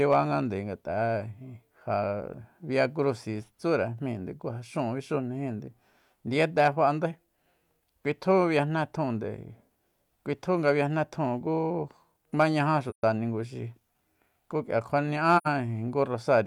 ndibangande ngat'a'e ijin ja biakrusis tsúre jmíinde ku ja xúun bixunjnijinde ndiyate fa'andae kuitju biejne tjunde kuitjú nga biejne tjun ku mañaja xuta ninguxi ku kía kjuaña'á ijin ngu rosario